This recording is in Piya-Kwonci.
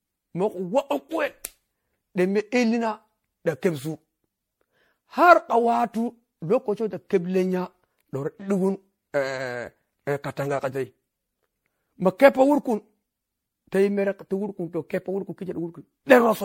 ma waggun kuyel ɗan me illina van khepzun har kawatu lokaci whe ta khep lenya da war ɗugun katanga ka tei ma khepppo wurkun tayi mere ti wurkun to kheppo wurkun kikkei wurkun ɗel rossoni